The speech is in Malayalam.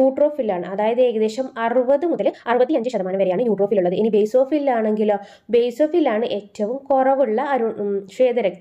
ന്യൂട്രോഫിലാണ് അതായത് ഏകദേശം അറുപത് മുതൽ അറുപത്തിയഞ്ച് ശതമാനം വരെയാണ് ന്യൂട്രോഫിലുള്ളത് ഇനി ബേസോഫിലാണെങ്കിലോ ബേസോഫിലാണ് ഏറ്റവും കുറവുള്ള അരു ശ്വേതരക്താണു